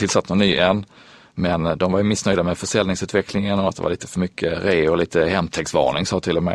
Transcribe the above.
tillsatt någon ny än. Men de var missnöjda med försäljningsutvecklingen och att det var lite för mycket re och lite hemtäcksvarning sa till och